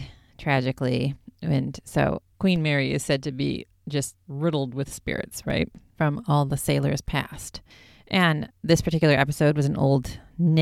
tragically. And so Queen Mary is said to be just riddled with spirits, right? From all the sailors past. And this particular episode was an old Nick